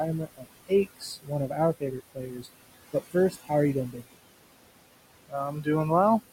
of Aches, one of our favorite players. But first, how are you doing, Bink? I'm doing well.